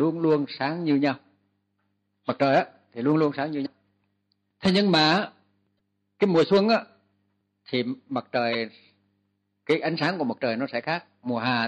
luôn luôn sáng như nhau mặt trời á thì luôn luôn sáng như thế nhưng mà cái mùa xuân á thì mặt trời cái ánh sáng của mặt trời nó sẽ khác mùa hạ